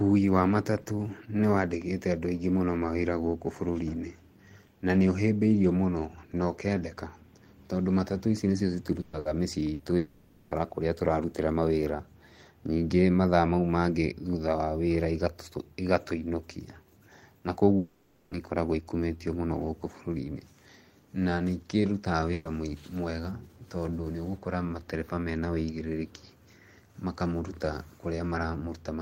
Ũkui wa matatũ nĩ wandĩkĩte andũ aingĩ mũno gũkũ bũrũri-inĩ, na nĩ ũhĩmbĩirio mũno na ũkendeka tondũ matatũ ici nĩcio citũrutaga mĩciĩ itu kũrĩa tũrarutĩra mawĩra. Ningĩ mathaa mau mangĩ thutha wa wĩra igatũinũkia. Na kwoguo ikoragwo ikumĩtio mũno gũkũ bũrũri-in. Na nĩ ikĩrutaga wĩra mwega tondũ nĩ ũgũkora matereba mena ũigĩrĩrĩki makamũruta kũrĩa maramũruta